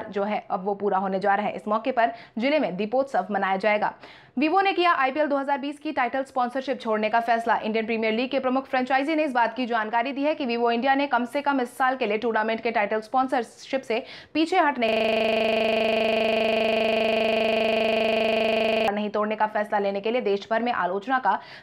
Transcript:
जो है अब वो पूरा होने जा रहा है इस मौके पर जिले में दीपोत्सव दीपोत्सव मनाया जाएगा वीवो ने किया आईपीएल 2020 की टाइटल स्पॉन्सरशिप छोड़ने का फैसला इंडियन प्रीमियर लीग के प्रमुख फ्रेंचाइजी ने इस बात की जानकारी दी है कि वीवो इंडिया ने कम से कम इस साल के लिए टूर्नामेंट के टाइटल स्पॉन्सरशिप से पीछे हटने नहीं तोड़ने का फैसला लेने के लिए देश भर में आलोचना का